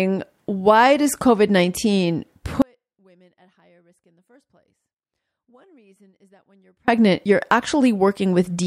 why does COVID 19 put pregnant, you're actually working with